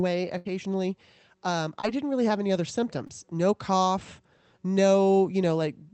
anyway occasionally. Um, I didn't really have any other symptoms. No cough, no you know like